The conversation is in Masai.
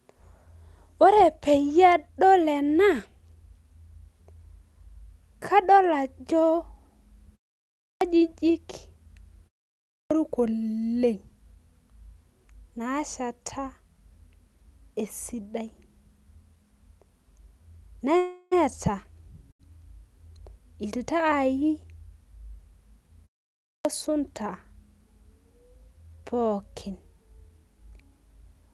Ore peyie adol ena kadol Ajo nkajijik adoru oleng nasheta esidai Neeta ilntai too sunta pookin